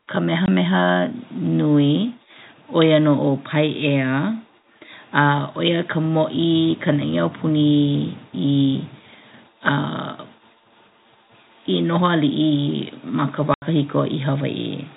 Kamehameha nui, ʻo ia nō ʻo Paiea. ʻO ia ka mōʻī ka naʻi aupuni i noho aliʻi ma ka wā kahiko i Hawaiʻi.